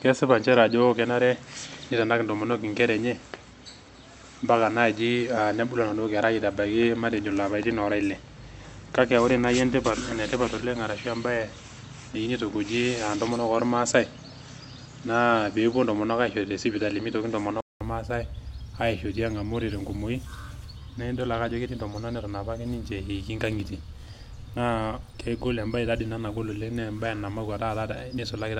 kesipa nchere ajo kenare nitanak ntomonok inkera enye mpaka naji nebulu aitabaiki matejo naji ilapaitin ile. Kake ore naji ene tipat ashu embae neyieu nitukuji ntomonok ormaasae naa peepuo ntomonok aisho te sipitali, mitoki ntomonok ormaasae aisho te tiang amu ore tenkumoi naaa idol ake ajo ketii ntomonok neton apake eiki nkangitie naa kegol , imbae taa dii ina nagol oleng naa embae namakwa neisulaki